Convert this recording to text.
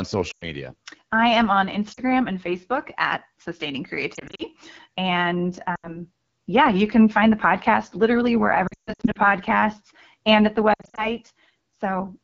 on social media? I am on Instagram and Facebook at Sustaining Creativity. And um, yeah, you can find the podcast literally wherever you listen to podcasts and at the website. So